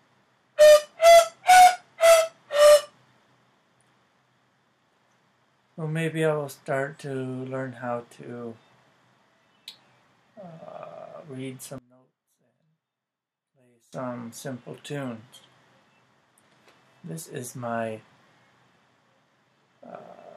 Well, maybe I will start to learn how to uh, read some notes and play some simple tunes. This is my